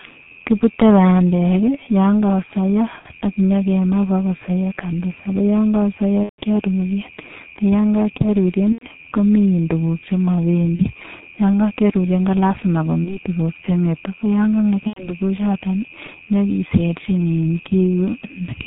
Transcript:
kipute bandek yakakosaiswa kapisa ak yakakosaiya kearuren ko mi tuguk che mabendi. ko yakiaruren che